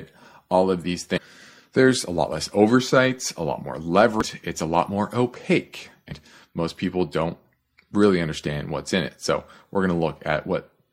all of these things there's a lot less oversights, a lot more leverage, it's a lot more opaque. most people don't really understand what's in it. So we're going to look at what